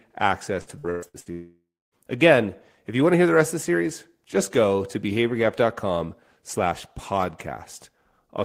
access to the rest of the series. Again, if you want to hear the rest of the series, just go to behaviorgap.com slash podcast. I'll